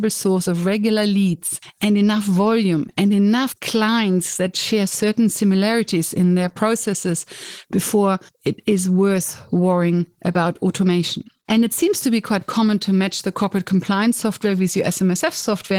source of regular leads and enough volume and enough clients that share certain similarities in their processes before it is worth worrying about automation. And it seems to be quite common to match the corporate compliance software with your SMSF software,